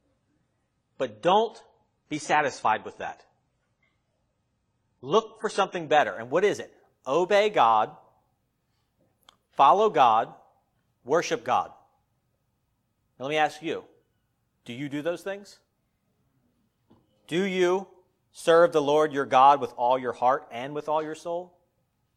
but don't be satisfied with that. Look for something better. And what is it? Obey God, follow God, worship God. Now let me ask you do you do those things? Do you serve the Lord your God with all your heart and with all your soul?